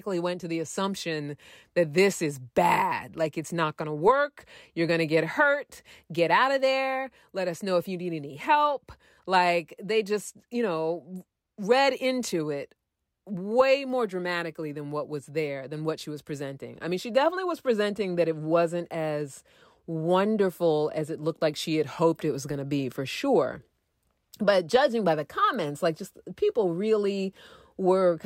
went to the assumption that this is bad. Like it's not going to work. You're going to get hurt. Get out of there. Let us know if you need any help. Like they just, you know, read into it way more dramatically than what was there, than what she was presenting. I mean, she definitely was presenting that it wasn't as wonderful as it looked like she had hoped it was going to be for sure. But judging by the comments, like just people really were